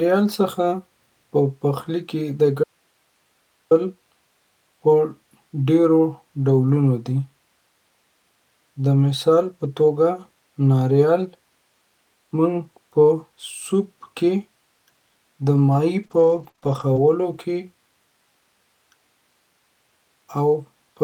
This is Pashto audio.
ناریال څخه په پخلی کی د په ډیرو ډولونو دی، د مثال په توګه ناریال مونږ په سوپ کی، د ماهی په پخولو کی او په